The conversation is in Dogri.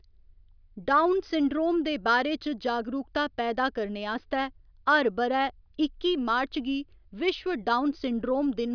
डाउन सिंड्रोम दे बारे च जागरूकता पैदा करने आस्तै हर ब'रै इक्की मार्च गी विश्व डाउन सिंड्रोम दिन